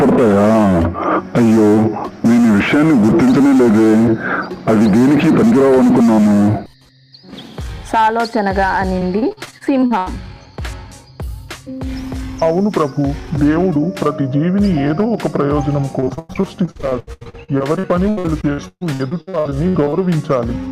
ఉపయోగపడతాయా అయ్యో నేను విషయాన్ని గుర్తించనే లేదే అది దేనికి పనికిరావు అనుకున్నాను సాలోచనగా అనింది సింహం అవును ప్రభు దేవుడు ప్రతి జీవిని ఏదో ఒక ప్రయోజనం కోసం సృష్టిస్తాడు ఎవరి పని వాళ్ళు చేస్తూ ఎదుటి వారిని గౌరవించాలి